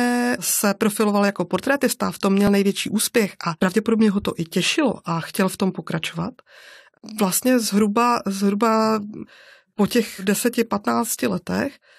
se profiloval jako portrétista, v tom měl největší úspěch a pravděpodobně ho to i těšilo a chtěl v tom pokračovat, vlastně zhruba, zhruba po těch 10-15 letech